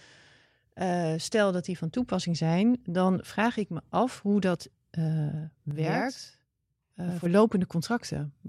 Eh, stel dat die van toepassing zijn, dan vraag ik me af hoe dat eh, werkt eh, voor lopende contracten.